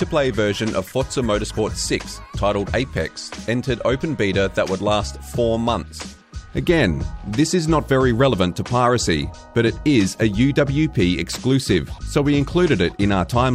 version of Forza Motorsport 6, titled Apex, entered open beta that would last 4 months. Again, this is not very relevant to piracy, but it is a UWP exclusive, so we included it in our